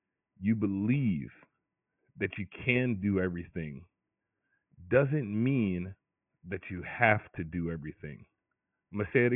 you believe that you can do everything doesn't mean that you have to do everything. I'm going to say it